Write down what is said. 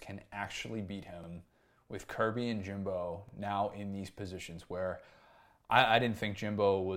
can actually beat him with Kirby and Jimbo now in these positions where I, I didn't think Jimbo was